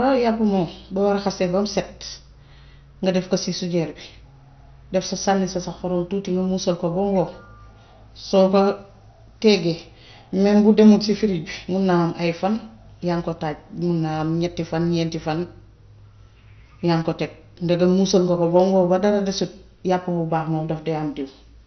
Waaw yàpp moom boo raxasee bam set, nga def ko si suñeer bi, def sa, sànni sa xorom tuuti, nga muusal ko bam wow, soo ko teggee mem bu demul ci firig bi, mun naa ay fan yaaŋ ko taaj; mun naa am ñetti fan, ñeenti fan yaaŋ ko teg. Ndegam muusal nga ko bam ñor ba dara desatut, yàpp wu baax moom daf dee am diw.